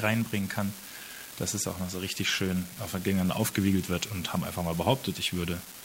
reinbringen kann. Das ist auch noch so richtig schön auf aufeinander aufgewiegelt wird und haben einfach mal behauptet, ich würde